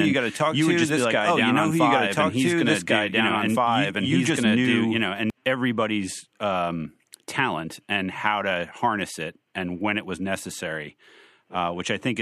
and you would just be like, oh, you know who you got to talk to? This guy down on five, and he's gonna do you know, and you you just knew everybody's um, talent and how to harness it and when it was necessary uh, which I think